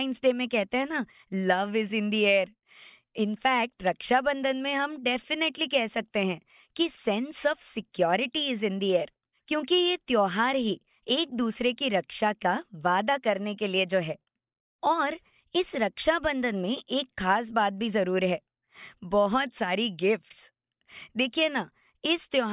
day में कहते हैं ना love is in the air in fact Rakshabandhan में हम डेफिनेटली कह सकते हैं कि sense of security is in the air क्योंकि ये त्योहार ही एक दूसरे की रक्षा का वादा करने के लिए जो है और इस रक्षाबंधन में एक खास बात भी जरूर है बहुत सारी गिफ्ट्स देखिए ना इस त्योहार